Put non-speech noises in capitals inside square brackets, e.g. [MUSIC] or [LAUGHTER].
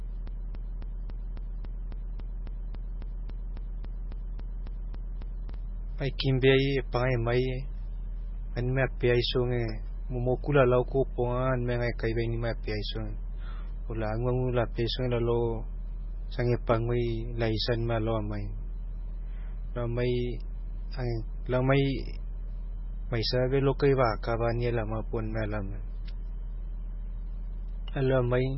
[HESITATION] gae kimbe ai epagai emai aunimai apeaisage mo'o moku lalao isa ega paguai laisa alao amai, alao amai, alao amai, age laomai faisa felo kai fa'a kafania, po aunimai alaoamai. Alao amai